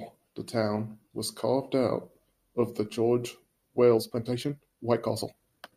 the town, was carved out of the George Wailes plantation, "White Castle".